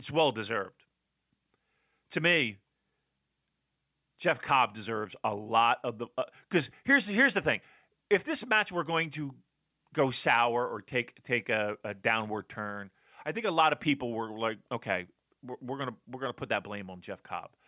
well deserved. To me, Jeff Cobb deserves a lot of the because uh, here's here's the thing: if this match were going to go sour or take take a, a downward turn, I think a lot of people were like, okay, we're, we're gonna we're gonna put that blame on Jeff Cobb.